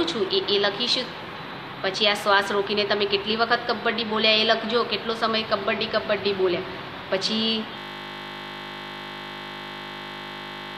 છું એ એ લખીશું પછી આ શ્વાસ રોકીને તમે કેટલી વખત કબડ્ડી બોલ્યા એ લખજો કેટલો સમય કબડ્ડી કબડ્ડી બોલ્યા પછી કઈ